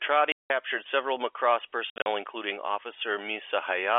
Zentradi capture several Macross personnel including Officer Misa Hayase